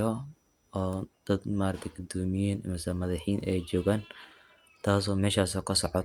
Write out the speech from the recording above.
oo dad ma aragte gudomiyjn mise madaxiin ay jogaan taaso meshas oo kasocoto